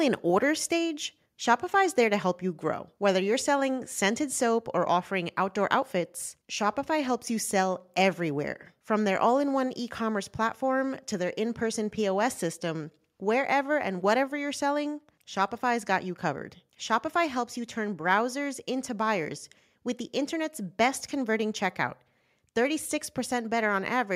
order stage? Shopify is there to help you grow. Whether you're selling scented soap or offering outdoor outfits, Shopify helps you sell everywhere. From their all in one e commerce platform to their in person POS system, Wherever and whatever you're selling, Shopify's got you covered. Shopify helps you turn browsers into buyers with the internet's best converting checkout, 36% better on average